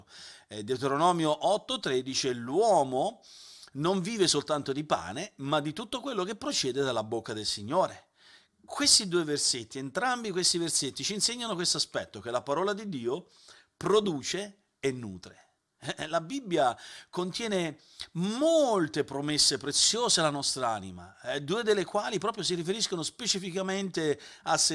Eh, Deuteronomio 8:3 dice, l'uomo non vive soltanto di pane, ma di tutto quello che procede dalla bocca del Signore. Questi due versetti, entrambi questi versetti, ci insegnano questo aspetto, che la parola di Dio produce e nutre. Eh, eh, la Bibbia contiene molte promesse preziose alla nostra anima, eh, due delle quali proprio si riferiscono specificamente a se